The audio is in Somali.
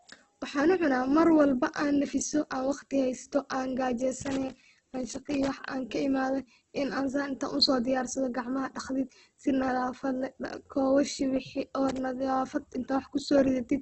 Waxan u cuna Mar walbo an nafiiso an waqti haysto an gaajesanehe an shaqa iyo wax ka imaade in an San intan usodiyarsado gacmaha dhaqdid si nadaafad leh kobashii wixii oo nadaafad leh intad wax kuso ridatid